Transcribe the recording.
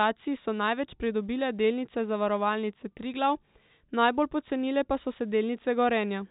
kotaciji so največ pridobile delnice Zavarovalnice Triglav, najbolj pocenile pa so se delnice Gorenja.